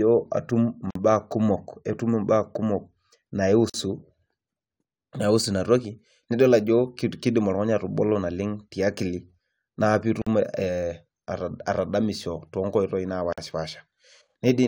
ajo atum imbaak kumok, etum imbaak kumok naiusu ina toki nidol ajo kiidim oltung'ani atubulu naleng tiakili naa piitum atadamisho too nkoitoi naapashipaasha. Neeta